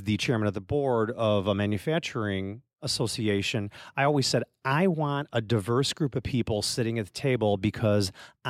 the chairman of the board of a manufacturing association, I always said, I want a diverse group of people sitting at the table because